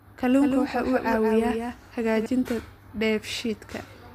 Kalluunku waxa uu caawiyaa hagaajinta dheefshiidka.